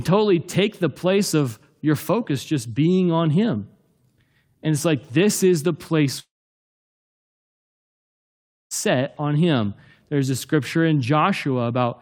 totally take the place of your focus just being on Him. And it's like, this is the place set on Him. There's a scripture in Joshua about